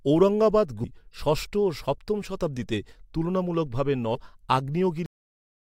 ঔরঙ্গাবাদ ষষ্ঠ ও সপ্তম শতাব্দীতে তুলনামূলক ভাবে নরম অগ্নিয়গিরিজাত